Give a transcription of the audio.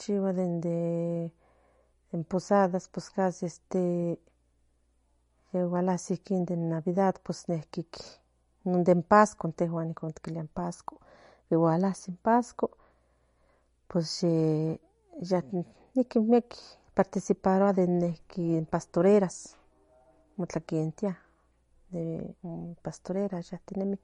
de pues in posadas de gulasi de navidd non de pazco gualazi pues niqui miek participaría de pastaruelas mokatenkia